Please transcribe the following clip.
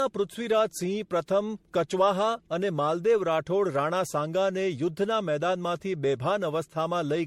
પૃથ્વીરાજ સિંહ પ્રથમ કચવાહા અને માલદેવ રાઠોડ રાણા સાંગાને યુદ્ધના મેદાનમાંથી બેભાન અવસ્થામાં લઈ